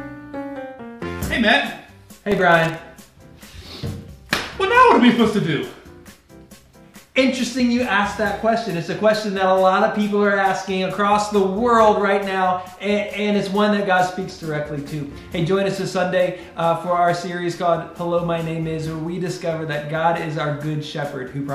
Hey, Matt. Hey, Bryan. Well, now what are we supposed to do? Interesting you asked that question. It's a question that a lot of people are asking across the world right now, and, it's one that God speaks directly to. Hey, join us this Sunday uh, for our series called Hello, My Name Is, where we discover that God is our good shepherd who